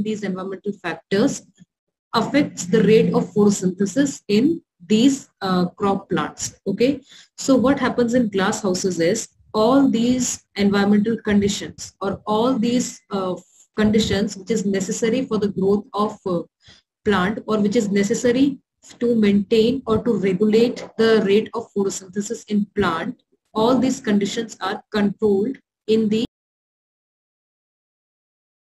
these environmental factors affects the rate of photosynthesis in these uh, crop plants. Okay. So what happens in glass houses is all these environmental conditions or all these uh, conditions which is necessary for the growth of uh, plant or which is necessary to maintain or to regulate the rate of photosynthesis in plant all these conditions are controlled in the grown